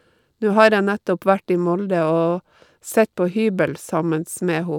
Nå har jeg nettopp vært i Molde og sett på hybel sammen med ho.